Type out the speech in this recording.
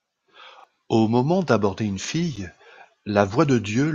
Au moment d'aborder une fille, la voix de Dieu le